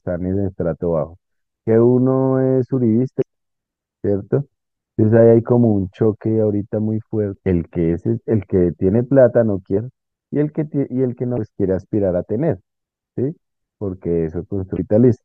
están en estrato bajo, que uno es uribista ¿cierto? Entonces ahí hay como un choque ahorita muy fuerte, el que es el que tiene plata no quiere y el que tie- y el que no pues quiere aspirar a tener. ¿sí? Porque eso construye capitalista.